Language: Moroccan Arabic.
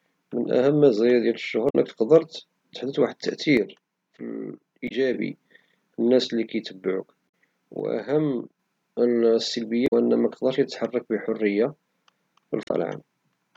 من اهم المزايا ديال الشهرة انك تقدر تحدت واحد التأتير ايجابي الناس اللي كيتبعوك واهم السلبيات هو انك مكتقدرشي تحرك بحرية في الفضاء العام